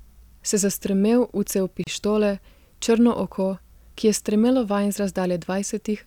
Se zastrmel v cev pištole, črno oko, ki je strmelo vanj z razdalje dvajsetih